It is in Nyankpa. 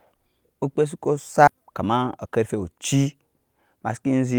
okpɛ suku sat kama okarfɛ ochi masiki zit